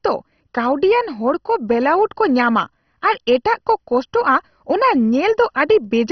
ᱚᱠᱛᱚ ᱠᱟᱹᱣᱰᱤ ᱟᱱ ᱦᱚᱲ ᱠᱚ ᱵᱮᱞᱟᱹᱣᱩᱴ ᱠᱚ ᱧᱟᱢᱟ ᱟᱨ ᱮᱴᱟᱜ ᱠᱚ ᱠᱚᱥᱴᱚᱜᱼᱟ ᱚᱱᱟ ᱧᱮᱞ ᱫᱚ ᱟᱹᱰᱤ